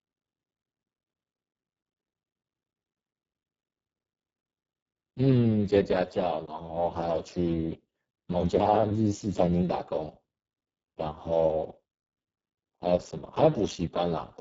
嗯，接家教，然后还有去某家日式餐厅打工，然后还有什么？还有补习班啦。